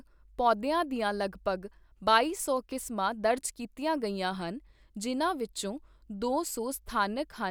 ਪੌਦਿਆਂ ਦੀਆਂ ਲਗਭਗ ਬਾਈ ਸੌ ਕਿਸਮਾਂ ਦਰਜ ਕੀਤੀਆਂ ਗਈਆਂ ਹਨ, ਜਿਨ੍ਹਾਂ ਵਿੱਚੋਂ ਦੋ ਸੌ ਸਥਾਨਕ ਹਨ